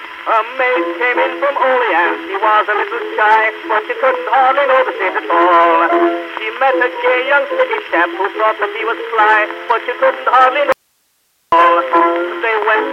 A maid came in from Olean, she was a little shy, but she couldn't hardly notice it at all. She met a gay young city chap who thought that he was fly, but she couldn't hardly all. They went